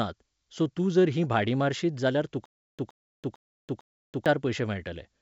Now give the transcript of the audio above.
नात, सो तूं जर ही भाडीं मारशीत जाल्यार तुकाय चार पयशे मेळटले.